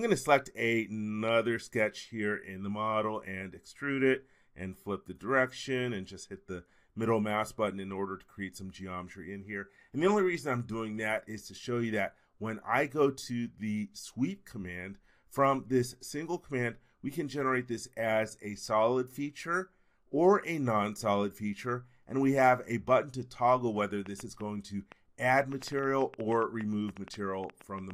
going to select another sketch here in the model and extrude it and flip the direction and just hit the middle mouse button in order to create some geometry in here. And the only reason I'm doing that is to show you that when I go to the sweep command, from this single command, we can generate this as a solid feature or a non-solid feature, and we have a button to toggle whether this is going to add material or remove material from the